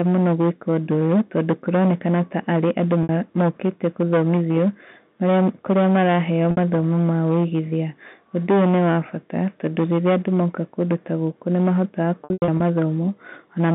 mũno gwĩka ũndũ ũyũ, tondũ kũronekana ta arĩ andũ mokĩte gũthomithio, marĩa, kũrĩa maraheo mathomo ma wĩigithia. Ũndũ ũyũ nĩ wa bata, tondũ rĩrĩa andũ moka kũndũ ta gũkũ nĩ mahotaga kũgĩa mathomo, ona